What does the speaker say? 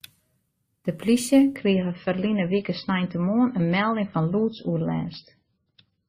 De plysje krige ferline wike sneintemoarn in melding fan lûdsoerlêst.